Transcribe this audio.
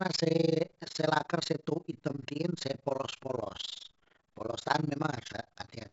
se laker se tu itemtin se polos polos. Polos tan memang harus hati-